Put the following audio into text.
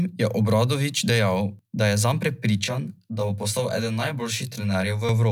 je Obradović dejal, da je zanj prepričan, da bo postal eden najboljših trenerjev v